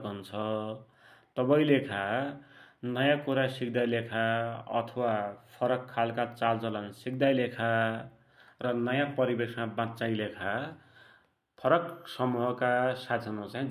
हुन्छ, तवैकिलेखा नयाँ कुरा सिक्दाकी लेखा अथवा फरक खालका चालचलन सिक्दाकी लेखा र नयाँ परिवेशमा वाच्चाकी लेखा फरक समुहका साथी हुनु